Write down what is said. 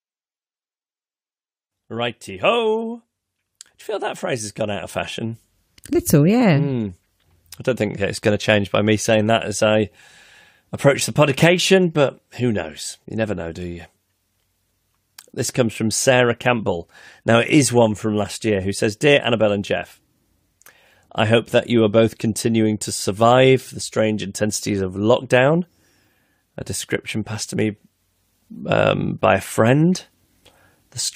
Righty ho. Do you feel that phrase has gone out of fashion? Little, yeah. Mm. I don't think it's going to change by me saying that as I approach the podication, but who knows? You never know, do you? This comes from Sarah Campbell. Now, it is one from last year who says Dear Annabel and Geoff, I hope that you are both continuing to survive the strange intensities of lockdown. A description passed to me um, by a friend the